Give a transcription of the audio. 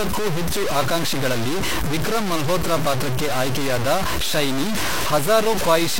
ಹೆಚ್ಚು ಆಕಾಂಕ್ಷಿಗಳಲ್ಲಿ ವಿಕ್ರಮ್ ಮಲ್ಹೋತ್ರ ಪಾತ್ರಕ್ಕೆ ಆಯ್ಕೆಯಾದ ಶೈನಿ ಹಜಾರೋ ಖ್ವಾಯಿಷೇ